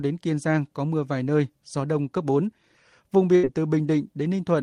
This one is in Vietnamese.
đến Kiên Giang có mưa vài nơi, gió đông cấp 4. Vùng biển từ Bình Định đến Ninh Thuận,